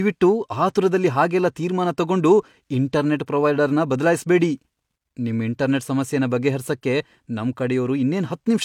ದಯ್ವಿಟ್ಟು ಆತುರದಲ್ಲಿ ಹಾಗೆಲ್ಲ ತೀರ್ಮಾನ ತಗೊಂಡು ಇಂಟರ್ನೆಟ್ ಪ್ರೊವೈಡರ್ನ ಬದ್ಲಾಯಿಸ್ಬೇಡಿ, ನಿಮ್ ಇಂಟರ್ನೆಟ್ ಸಮಸ್ಯೆನ ಬಗೆಹರ್ಸಕ್ಕೆ ನಮ್ಕಡೆಯೋರು ಇನ್ನೇನ್ ಹತ್ತ್